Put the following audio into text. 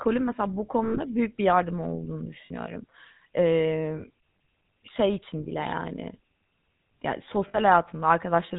mesela bu konuda büyük bir yardım olduğunu düşünüyorum e, şey için bile yani yani sosyal hayatımda arkadaşlarımla